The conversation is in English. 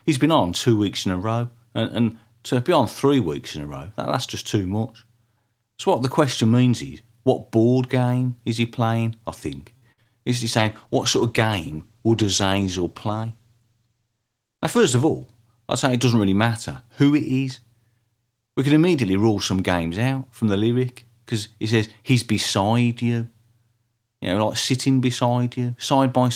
he's been on two weeks in a row, and, and to be on three weeks in a row, that, that's just too much. So what the question means is, what board game is he playing? I think is he saying what sort of game would or play? Now, first of all, I'd say it doesn't really matter who it is. We can immediately rule some games out from the lyric because he says he's beside you you know, like sitting beside you, side by